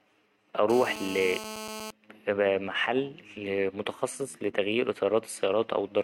أروح لـ ـ لمحل متخصص لتغيير إطارات السيارات أو